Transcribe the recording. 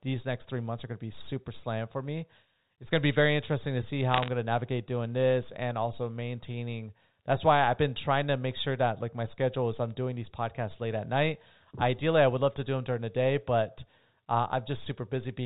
these next three months are going to be super slammed for me. It's going to be very interesting to see how I'm going to navigate doing this and also maintaining. That's why I've been trying to make sure that like my schedule is I'm doing these podcasts late at night. Ideally, I would love to do them during the day, but uh, I'm just super busy being